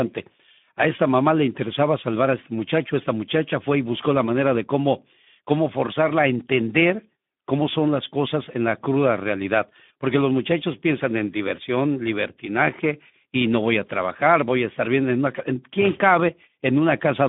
A esta mamá le interesaba salvar a este muchacho, esta muchacha fue y buscó la manera de cómo, cómo forzarla a entender cómo son las cosas en la cruda realidad. Porque los muchachos piensan en diversión, libertinaje, y no voy a trabajar, voy a estar bien en una ¿Quién cabe en una casa